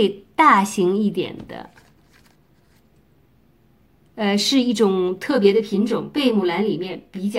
对大型一点的，呃，是一种特别的品种，贝母兰里面比